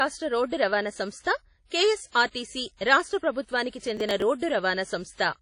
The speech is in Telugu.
రాష్ట్ర రోడ్డు రవాణా సంస్థ, కెఎస్ఆర్టీసీ రాష్ట్ర ప్రభుత్వానికి చెందిన రోడ్డు రవాణా సంస్థ.